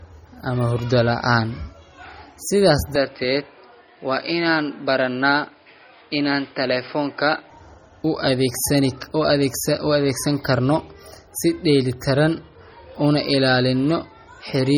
ama horda laan sidas darted wa inan barana inan talephonka uadegsan karno si deli tiraan una ilalino